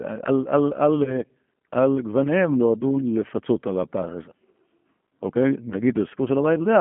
על, על, על, על על גווניהם נועדו לפצות על הפער הזה, אוקיי? נגיד, הסיפור של המים בריאה,